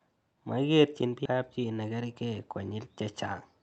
Makikerchin pik kapchi ne karkei konyil chechang'